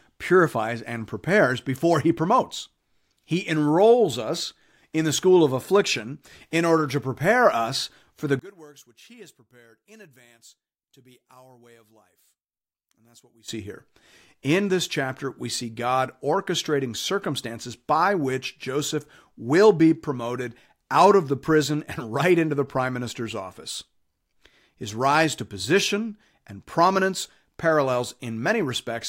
purifies and prepares before he promotes. He enrolls us in the school of affliction in order to prepare us for the good works which he has prepared in advance to be our way of life. And that's what we see here. In this chapter, we see God orchestrating circumstances by which Joseph will be promoted out of the prison and right into the prime minister's office. His rise to position and prominence parallels in many respects